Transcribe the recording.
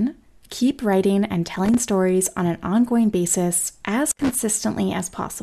keep writing and telling stories on an ongoing basis as consistently as possible.